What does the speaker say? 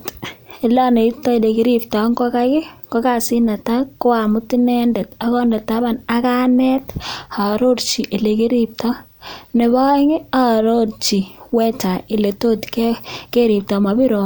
oleonetitoi olekiriptoi ingogaik i,kokasit netai koamut inendet ak andee tabaan ak aneet, arorchi olekiriptoi. Nebo peng arorchi oletokeriptoo komobiir